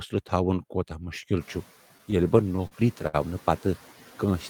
حوصلہٕ تھاون کوٗتاہ مُشکل ییٚلہ بہٕ نوکری ترٛٲوٕنہٕ پتٕہ کٲنٛسہ